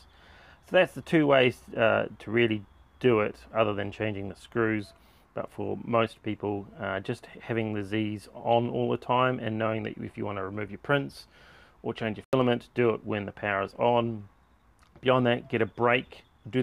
so that's the two ways uh, to really do it other than changing the screws but for most people uh, just having the Z's on all the time and knowing that if you want to remove your prints or change your filament, do it when the power is on. Beyond that, get a brake, do